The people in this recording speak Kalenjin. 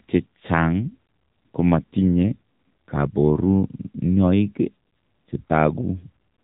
chechang' komatinye kaboruniok chetagu